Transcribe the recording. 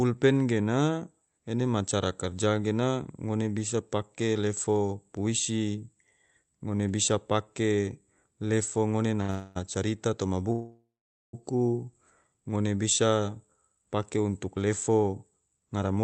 Pulpen gena ena ma cara karja gena ngone bisa pake lefo puisi ngone bisa pake lefo ngone na carita toma buku, ngone bisa pake untuk lefo garamoi